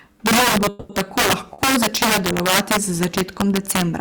Družba bo tako lahko začela delovati z začetkom decembra.